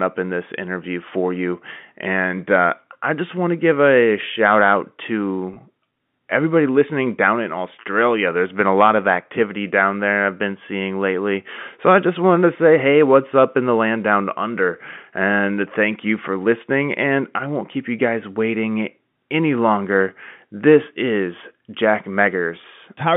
up in this interview for you. And uh, I just want to give a shout out to everybody listening down in Australia. There's been a lot of activity down there I've been seeing lately. So I just wanted to say, hey, what's up in the land down under? And thank you for listening. And I won't keep you guys waiting any longer. This is Jack Meggers. How are